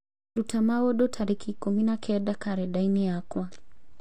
Ruta maũndũ tariki ikũmi na kenda karenda-inĩ yakwa